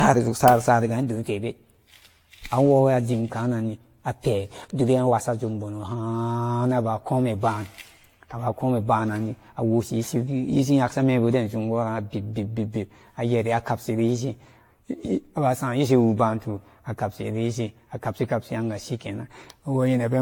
saritug sari sariga yan duri tebe anwowayan ajimkananni ape duriya pwasa zumbo no háá akum ibáá abakomi bananni awoshi isi yaksawo budan jamworaran abib bib bib ayeri akapshi da yeshi aba sam ishiwu báán tóá aba kabsheda yeshi akabshiyanga shikenan woyenen